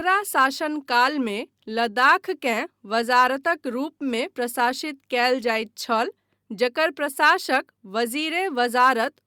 शासन कालमे लद्दाखकेँ वज़ारतक रूपमे प्रशासित कयल जाइत छल जकर प्रशासक वज़ीर ए वज़ारत